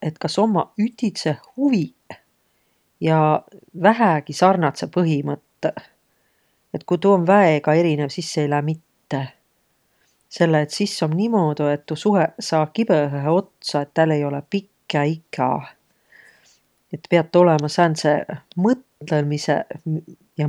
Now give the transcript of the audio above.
kas ommaq ütidseq huviq ja vähägi sarnadsõq põhimõttõq. Et ku tuu om väega erinev, sis ei lääq mitte. Selle et sis om niimuudu, et tuu suheq saa kibõhõhe otsa, et täl ei olõq pikkä ika. Et piät olõma sääntseq mõtlõmisõq ja